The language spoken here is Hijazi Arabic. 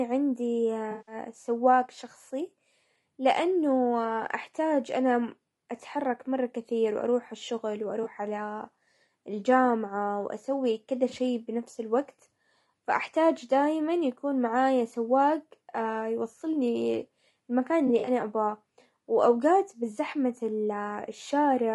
عندي سواق شخصي، لانه احتاج انا اتحرك مرة كثير واروح الشغل واروح على الجامعة واسوي كذا شي بنفس الوقت، فاحتاج دايما يكون معايا يوصلني للمكان اللي انا ابغاه، واوقات بزحمة الشارع